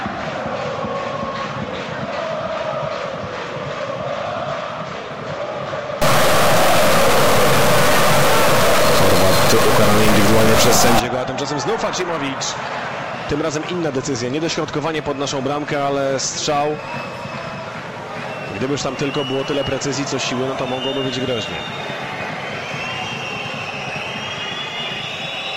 Chorwat ukarany indywidualnie przez sędziego, a tymczasem znów Hacimowicz. Tym razem inna decyzja, nie dośrodkowanie pod naszą bramkę, ale strzał Gdybyż tam tylko było tyle precyzji, co siły, no to mogłoby być groźnie.